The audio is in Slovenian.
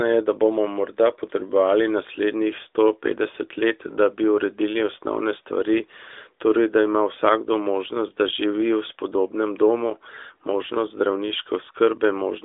je, da bomo morda potrebovali naslednjih sto petdeset let, da bi uredili osnovne stvari, torej da ima vsakdo možnost, da živi v spodobnem domu, možnost zdravniške oskrbe,